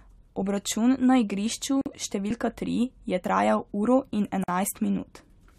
Obračun na igrišču številka tri je trajal uro in enajst minut.